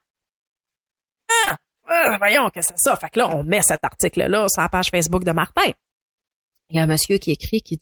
Ah! Ah, voyons, que c'est ça. Fait que là, on met cet article-là sur la page Facebook de Martin. Il y a un monsieur qui écrit qui